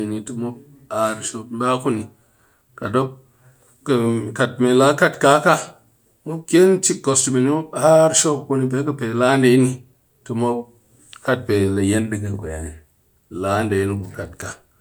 ti mop arr ti mop arr shop ni ba kuni kat me laa kat kaa ka ken chek kos cheben ni mop arr shop kuni pe kɨ pe laa ni ti mop kat pe le yien di ka ku kat ka